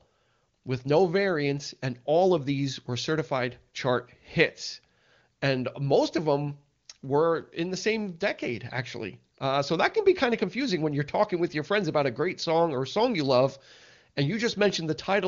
with no variants, and all of these were certified chart hits. And most of them were in the same decade, actually. Uh, so that can be kind of confusing when you're talking with your friends about a great song or a song you love, and you just mentioned the title